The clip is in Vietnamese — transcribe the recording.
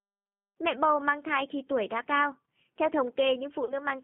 Mẹ bầu mang thai khi tuổi đã cao theo thống kê, những phụ mang